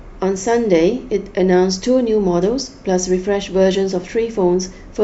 on Sunday it announced two new models plus refresh versions of three phones